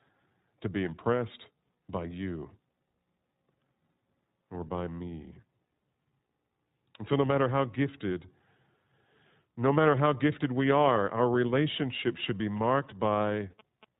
to be impressed by you or by me. And so, no matter how gifted no matter how gifted we are, our relationship should be marked by